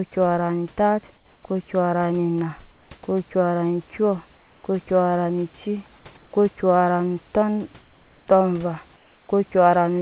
kokyɔranetat kokyoranotan tɔva kokyorane